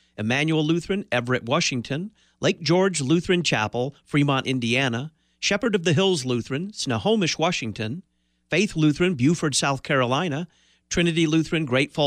Emmanuel Lutheran, Everett, Washington, Lake George Lutheran Chapel, Fremont, Indiana, Shepherd of the Hills Lutheran, Snohomish, Washington, Faith Lutheran, Beaufort, South Carolina, Trinity Lutheran, Great